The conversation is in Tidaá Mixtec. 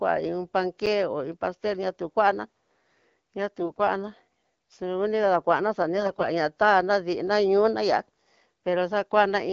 iin panque o iin pastel ña tukuna, ña tu kuana xu hunidakuana xanidakua ña ta'ana diiná yoona yá, pero xakuana